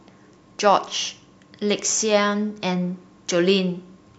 Jorge Lakeshia and Jolene